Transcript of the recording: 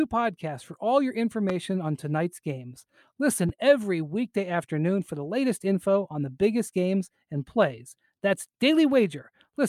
podcast for all your information on tonight's games. Listen every weekday afternoon for the latest info on the biggest games and plays. That's Daily Wager.